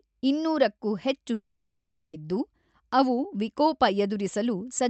೨೦೦ಕ್ಕೂ ಹೆಚ್ಚು ಅವು ವಿಕೋಪ ಎದುರಿಸಲು